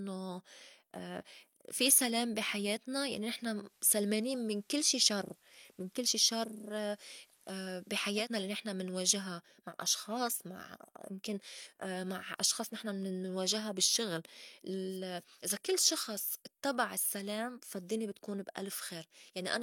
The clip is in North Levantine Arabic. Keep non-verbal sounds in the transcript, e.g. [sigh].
لأنّو [hesitation] في سلام بي حياتنا يعني نحن سلمانين من- كل- شي- شر- من كل شي شر [hesitation] بي حياتنا الّي نحن منواجها مع أشخاص مع يمكن [hesitation] مع أشخاص نحن مننواجها بالشّغل ال- [hesitation] إذا كل شخص اتّبع السّلام فا الدّني بتكون بألف خير يعني أنا